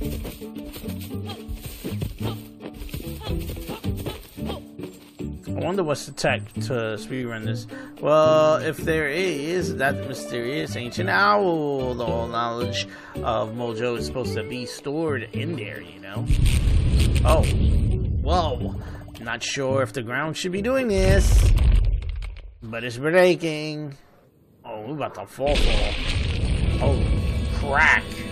wonder what's the tech to speedrun this. Well, if there is that mysterious ancient owl, the whole knowledge of Mojo is supposed to be stored in there, you know? Oh. Whoa. Not sure if the ground should be doing this. But it's breaking. Oh, we're about to fall fall. Oh, crack.